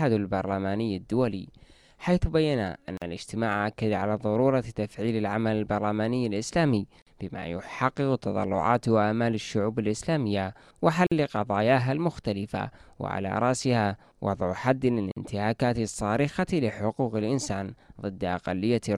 البرلماني الدولي حيث بين أن الاجتماع أكد على ضرورة تفعيل العمل البرلماني الإسلامي بما يحقق تطلعات وآمال الشعوب الإسلامية وحل قضاياها المختلفة وعلى رأسها وضع حد للانتهاكات الصارخة لحقوق الإنسان ضد أقلية